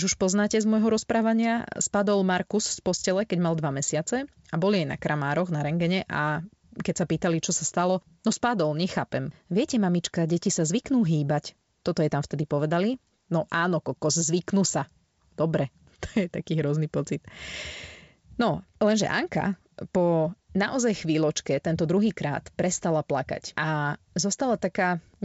už poznáte z môjho rozprávania, spadol Markus z postele, keď mal dva mesiace a boli jej na kramároch na rengene a keď sa pýtali, čo sa stalo, no spadol, nechápem. Viete, mamička, deti sa zvyknú hýbať. Toto je tam vtedy povedali. No áno, kokos, zvyknú sa. Dobre, to je taký hrozný pocit. No, lenže Anka po naozaj chvíľočke, tento druhý krát, prestala plakať. A zostala taká,